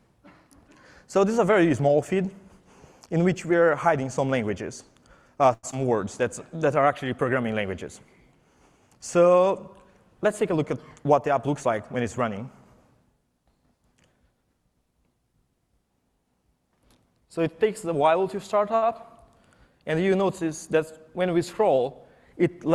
So this is a very small feed in which we're hiding some languages, uh, some words that's, that are actually programming languages. So let's take a look at what the app looks like when it's running. So it takes a while to start up, and you notice that when we scroll, it